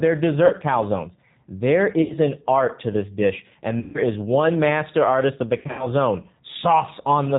their dessert calzones. There is an art to this dish, and is one master artist of the calzone, sauce on the